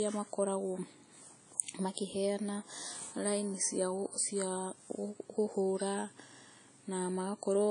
makoragwo makĩheana line cia kũhũra na magakorwo